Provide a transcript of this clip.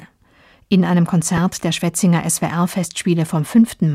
In einem Konzert der Schwetzinger SWR-Festspiele vom 5.